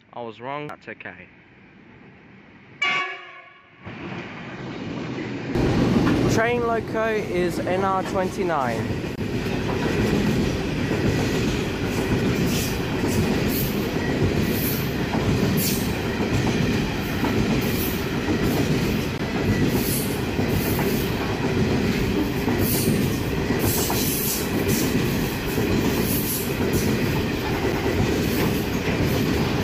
I was wrong, that's okay. train loco is NR29.